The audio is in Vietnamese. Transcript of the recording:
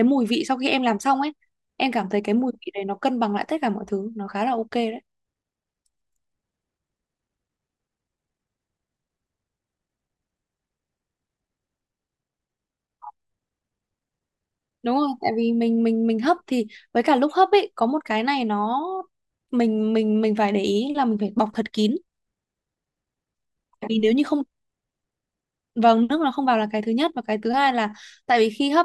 mùi vị sau khi em làm xong ấy em cảm thấy cái mùi vị đấy nó cân bằng lại tất cả mọi thứ nó khá là ok đấy đúng rồi tại vì mình mình mình hấp thì với cả lúc hấp ấy có một cái này nó mình mình mình phải để ý là mình phải bọc thật kín vì nếu như không vâng nước nó không vào là cái thứ nhất và cái thứ hai là tại vì khi hấp